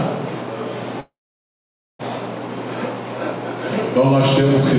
Então nós temos que